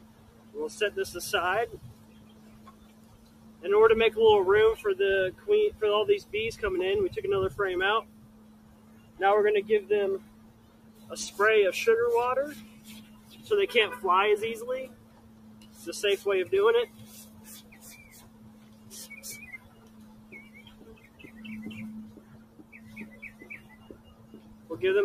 We'll set this aside. In order to make a little room for the queen, for all these bees coming in, we took another frame out. Now we're gonna give them a spray of sugar water so they can't fly as easily a safe way of doing it. We'll give them